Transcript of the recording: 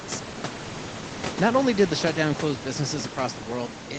the same. Not only did the shutdown close businesses across the world, it